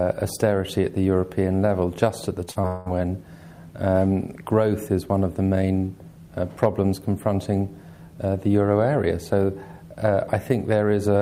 austerity at the European level just at the time when um, growth is one of the main uh, problems confronting uh, the euro area. So uh, I think there is